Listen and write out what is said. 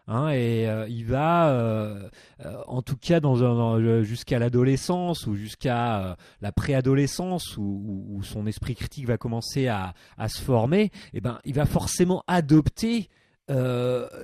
hein, et euh, il va, euh, euh, en tout cas, dans, un- dans- euh, jusqu'à l'adolescence ou jusqu'à euh, la préadolescence où, où- où son esprit critique va commencer à, à se former. Et ben, il va forcément adopter euh,